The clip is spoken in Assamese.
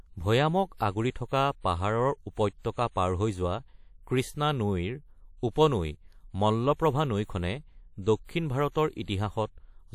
ভৈয়ামক আগুৰি থকা পাহাৰৰ উপত্যকা পাৰ হৈ যোৱা কৃষ্ণা নৈৰ উপনৈ মল্লপ্ৰভা নৈখনে দক্ষিণ ভাৰতৰ ইতিহাসত